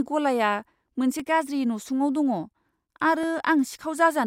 गलाया मोनसे गाज्रि नसुङाव दङ आरो आं सिखाव जाजानो